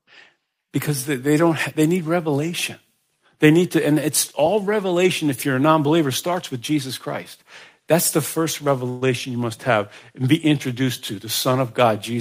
because they, don't, they need revelation. They need to, and it's all revelation if you're a non believer, starts with Jesus Christ. That's the first revelation you must have and be introduced to the Son of God, Jesus